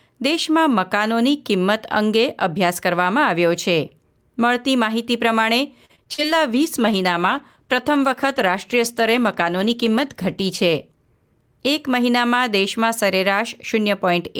દેશમાં મકાનોની કિંમત અંગે અભ્યાસ કરવામાં આવ્યો છે મળતી માહિતી પ્રમાણે છેલ્લા વીસ મહિનામાં પ્રથમ વખત રાષ્ટ્રીય સ્તરે મકાનોની કિંમત ઘટી છે એક મહિનામાં દેશમાં સરેરાશ શૂન્ય પોઈન્ટ